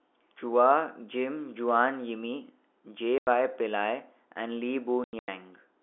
Chua Gim Guan Yimmy J Y Pillay and Lee Boon Yang